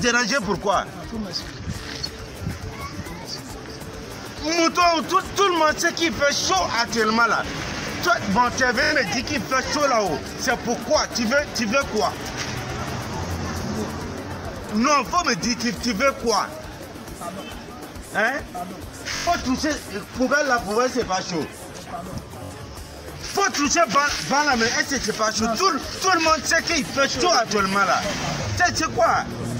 déranger pourquoi Mouton, tout, tout le monde sait qu'il fait chaud actuellement là. Toi, tu es venu me dire qu'il fait chaud là-haut. C'est pourquoi tu veux, tu veux quoi Non, faut me dire, tu, veux quoi Pardon. Hein Pardon. Faut toucher, la poubelle, la c'est pas chaud. Pardon. Faut toucher dans la main, c'est pas chaud. Tout, tout, le monde sait qu'il fait chaud actuellement là. C'est quoi